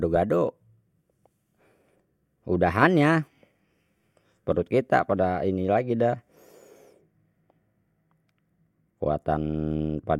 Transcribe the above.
gado udahannya perut kita pada ini lagi dah kuatan